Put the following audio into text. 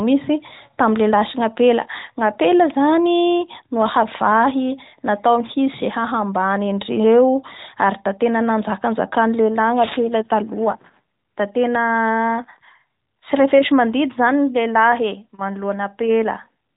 mihintsy tamin'ny lehilahy sy ny ampela ny ampela zany nahavay natao mihintsy izay nahambany andreo ary da tena anajakanjakany lehilahy ny ampela taloha da tena tsy refesimandidy zany ny ehilahy